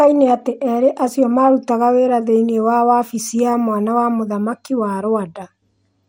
atĩ erĩ acio marutaga wĩra thĩiniĩ wa wafisi ya mwana wa mũthamaki wa Rwanda.